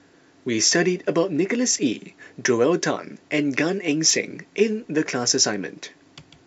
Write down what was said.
we studied about Nicholas Ee Joel Tan and Gan Eng Seng in the class assignment